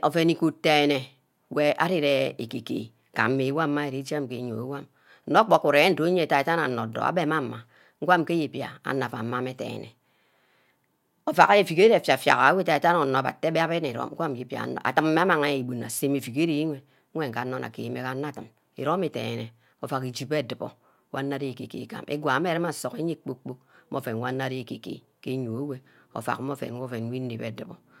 oven igoat dene wey ari-rear ege-gear ga amin gor ame ije ke eniyni wor nne ogbor kure ndor ke edandan onor odor abe mmeh ama gwam kke eyibia onor aua mma-mme dene, ovack eaigere ifia-fiak ada-da onor abbeh tebe nirome gumeh ibia abor adim-meh amang ibine ase ke euigere ebwe wor nge anor nna gaer mme gah anor edim emmi dene, ovack ijibe adubor wwa onor arear gaer gaer igwa arem mma asugi iye kpor-kpork mmeh oven wor anor arear ege-gear ke inyoi enwe ovack mme oven oven wor inebbi edubor